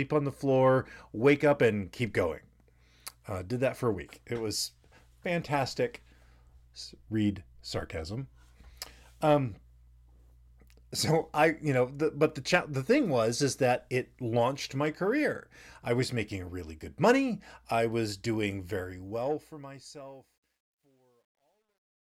on the floor, wake up, and keep going. Uh, did that for a week. It was fantastic read sarcasm. Um, so I, you know, the, but the cha- the thing was is that it launched my career. I was making really good money. I was doing very well for myself for all of